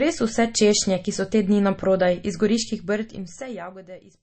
res vse češnje, ki so te dni naprodaj, iz Goriških brd in vse jagode iz